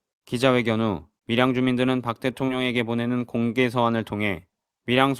기자회견 후 밀양 주민들은 박 대통령에게 보내는 공개 서한을 통해 밀양